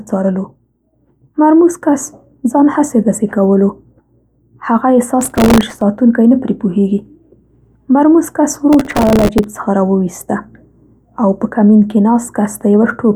وڅارلو. مرمزو کس ځان هسې دسې کولو. هغه احساس کولو چې ساتونکی نه پرې پوهېږي. مرموز کس ورو چاړه له جېب څخه را وویسته او په کمین کې ناست کس ته یې ور ټوپ